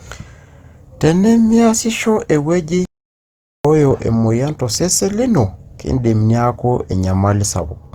Tenemiasisho eweuji naiboyo emoyian tosesen lino, kindim niaku enyamli sapuk.